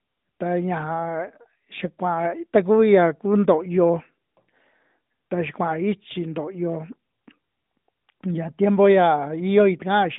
ta ñaja xa kua taku ya kuu ntoyo ta xia kuaa ichi ntoyo xia tiempo xia iyoi taka